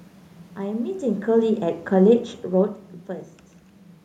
I am meeting Curley at College Road first